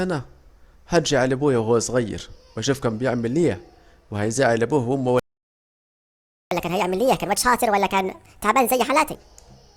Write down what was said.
سنة هرجع لابويا وهو صغير واشوف كان بيعمل ايه كان بيزعل ابوه وامه ولا كان بيعمل ايه كان واد شاطر ولا كان تعبان زي حالاتي